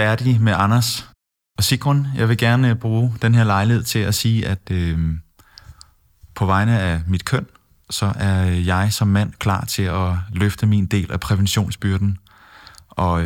færdige med Anders. Og Sigrun, jeg vil gerne øh, bruge den her lejlighed til at sige, at øh, på vegne af mit køn, så er jeg som mand klar til at løfte min del af præventionsbyrden, og